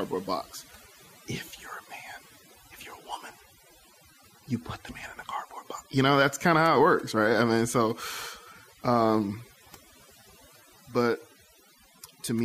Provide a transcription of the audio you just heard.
cardboard box. If you're a man, if you're a woman, you put the man in a cardboard box. You know, that's kind of how it works, right? I mean, so, um, but to